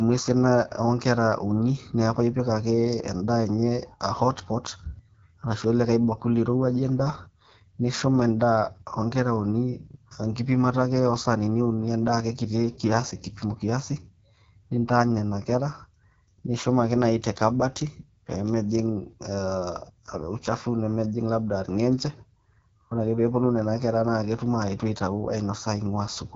amu esiana onkera uni, neeku ipik ake endaa enye a hotpot ,arashu olikae bakuli oirowuaje endaa. Nishum endaa onkera uni, enkipimata ake o sanini uni endaa ake kitii kiasi, kipimo kiasi ,nitaany nena kera. Nishum ake nai te kabati ,pemejing' ah olchafu nemejing' labda irng'enche. Ore ake peponu nena kera na ketum aetu aitayu ainosa eing'ua sukuul.